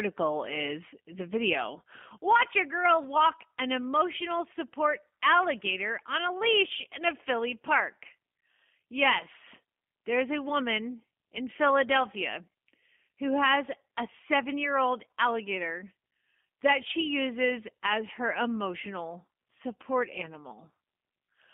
article is is a video. Watch a girl walk an emotional support alligator on a leash in a Philly park. Yes, there's a woman in Philadelphia who has a 7-year-old alligator that she uses as her emotional support animal.